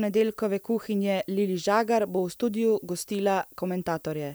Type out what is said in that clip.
ponedeljkove kuhinje Lili Žagar bo v studiu gostila komentatorje.